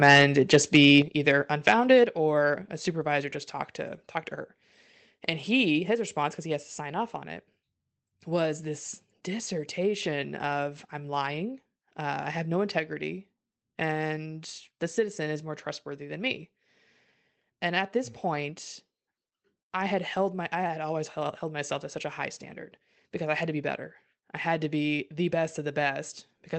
recommend it just be either unfounded or a supervisor just talk to talk to her. And he his response because he has to sign off on it was this dissertation of I'm lying, uh, I have no integrity, and the citizen is more trustworthy than me. And at this mm. point, I had held my I had always held, myself to such a high standard because I had to be better. I had to be the best of the best because